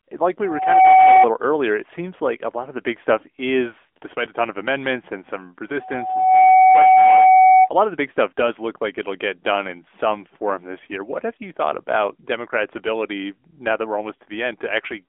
like we were kind of talking about a little earlier, it seems like a lot of the big stuff is, despite a ton of amendments and some resistance and some question marks, a lot of the big stuff does look like it'll get done in some form this year. What have you thought about Democrats' ability, now that we're almost to the end, to actually